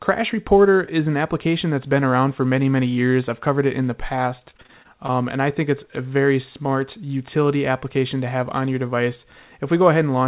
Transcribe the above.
Crash Reporter is an application that's been around for many, many years. I've covered it in the past, um, and I think it's a very smart utility application to have on your device. If we go ahead and launch